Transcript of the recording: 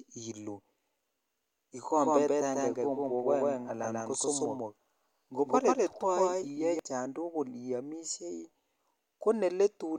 iluu kikombet agenge, kikombok aeng anan ko somok ingobore twoe iyoe chon tugul iamisiei ko neletunen